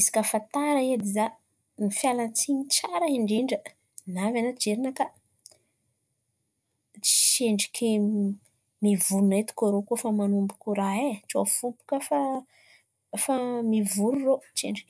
Izy kà efa tara edy izaho, ny fialan-tsin̈y tsara indrindra navy an̈aty jerinakà? Tsendriky mivolan̈a edy irô kôa efa man̈omboko ràha e, tsao fo bokà fa efa nivory irô, tsendriky